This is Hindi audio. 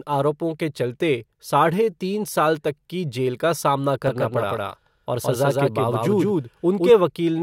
आरोपों के चलते साढ़े तीन साल तक की जेल का सामना करना पड़ा और सज़ा के बावजूद उनके वकील